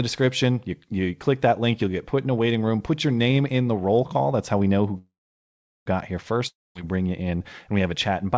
description. You you click that link, you'll get put in a waiting room. Put your name in the roll call. That's how we know who got here first, we bring you in and we have a chat. And